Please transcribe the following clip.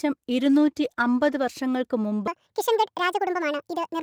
ഇരുന്നൂറ്റി അമ്പത് വർഷങ്ങൾക്ക് മുമ്പ് കിഷൻഗഡ് രാജകുടുംബമാണ് ഇത്